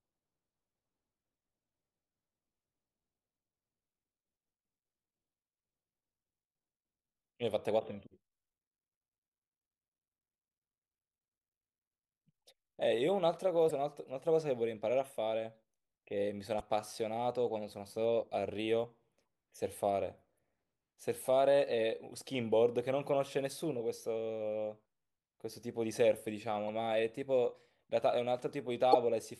Ne ho fatte 4 in tutto. Eh, io un'altra cosa, un'alt- un'altra cosa che vorrei imparare a fare, che mi sono appassionato quando sono stato a Rio, surfare. Surfare è un skimboard che non conosce nessuno questo, questo tipo di surf, diciamo, ma è tipo la ta- è un altro tipo di tavola e si